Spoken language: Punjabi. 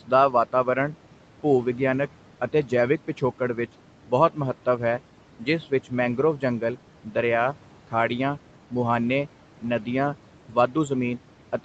ਦਾ ਵਾਤਾਵਰਣ, ਭੂ ਵਿਗਿਆਨਕ ਅਤੇ ਜੈਵਿਕ ਪਿਛੋਕੜ ਵਿੱਚ ਬਹੁਤ ਮਹੱਤਵ ਹੈ ਜਿਸ ਵਿੱਚ ਮੈਂਗ੍ਰੋਵ ਜੰਗਲ, ਦਰਿਆ, ਖਾੜੀਆਂ, ਮੁਹਾਨੇ, ਨਦੀਆਂ, ਵਾਧੂ ਜ਼ਮੀਨ ਅਤੇ